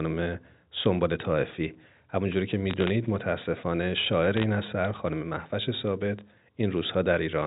خانم سنبال طائفی همونجوری که میدونید متاسفانه شاعر این اثر خانم محفش ثابت این روزها در ایران